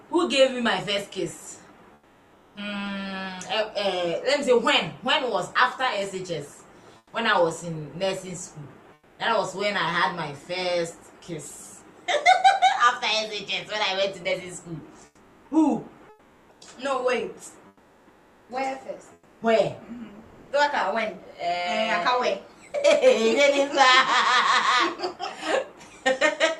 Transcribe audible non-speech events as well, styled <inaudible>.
who gave me my first kiss? Hmm, uh, uh, let me see. when. When was after SHS? When I was in nursing school. That was when I had my first kiss. <laughs> After SHS, when I went to nursing school. Who? No, wait. Where first? Where? Mm-hmm. So I when? Eh, uh, I can